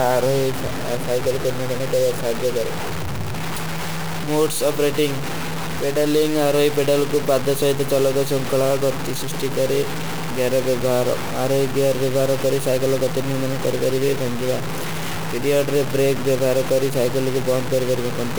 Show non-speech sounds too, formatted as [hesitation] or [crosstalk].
ଆରୋଈ ସାଇକଲ କୋ ନିଯଂଦନ। କରେଂ ଶାଜେ କରେଂ ମୂଟ୍ସ ଅପରେଟିଂଗ ପେଡାଲିଂଗ ଆରୋଈ ପେଡାଲ କୁ ପାଦା ସାଇଦ [hesitation] ଚଲୋଗା ଶଂକଲା ଗତ୍ତୀ ସୁଷ୍ଟୀ କରେଂ ଗେର ବେବାରୋ। କରେଂ ଆରୋଈ ଗେର ବେବାରୋ କରେଂ ସାଇକଲ କୁ ଗତ୍ତୀ ନିଯଂଦନ କରେଵା ହୈଂଡ ବଂଧ କରେଵା ପିରିଯର୍ଡ ରେ ବ୍ରେକ ବେବାରୋ କରେଂ ସାଇକଲ